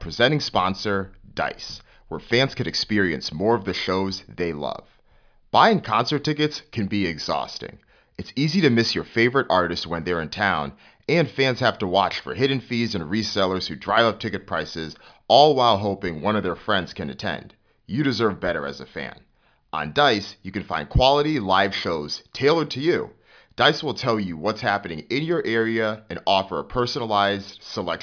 presenting sponsor, Dice, where fans can experience more of the shows they love. Buying concert tickets can be exhausting. It's easy to miss your favorite artist when they're in town, and fans have to watch for hidden fees and resellers who drive up ticket prices, all while hoping one of their friends can attend. You deserve better as a fan. On Dice, you can find quality live shows tailored to you Dice will tell you what's happening in your area and offer a personalized selection